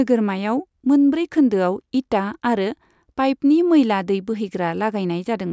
नोगोरमायाव मोनब्रै खोन्दोआव ईटा आरो पाइपनि मैला दै बोहैग्रा लागायनाय जादोंमोन।